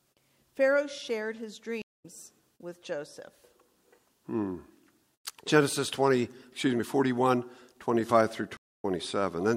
Pharaoh shared his dreams with Joseph. Hmm. Genesis 20, excuse me, 41, 25 through 27. And